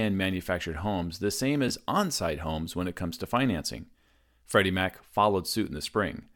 end manufactured homes the same as on site homes when it comes to financing. Freddie Mac followed suit in the spring.